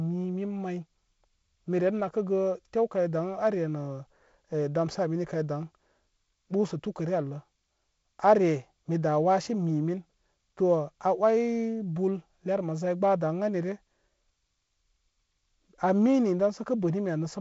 mi min may mi rem nakəgə tew kaw dan are nə damsa mini kay daŋ ɓusə tukə re allə a re mi da wase mi mi min, tó a oy bul ɓermə zay gbə da ən anire a mi ni daysə kə bəni ayrə sə